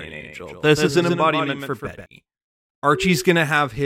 guardian angel. This is an mm-hmm. embodiment for Betty. Archie's going to have his